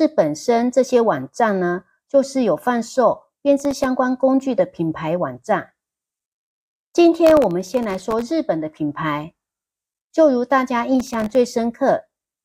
本身这些网站呢，就是有贩售编织相关工具的品牌网站。今天我们先来说日本的品牌。就如大家印象最深刻，